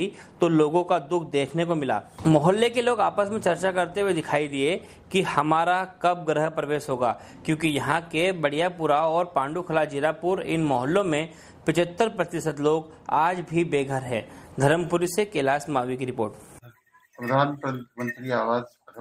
तो लोगों का दुख देखने को मिला मोहल्ले के लोग आपस में चर्चा करते हुए दिखाई दिए कि हमारा कब गृह प्रवेश होगा क्योंकि यहाँ के बड़ियापुरा और पांडुखला मीरापुर इन मोहल्लों में पचहत्तर प्रतिशत लोग आज भी बेघर है धर्मपुरी से कैलाश मावी की रिपोर्ट प्रधानमंत्री आवास गृह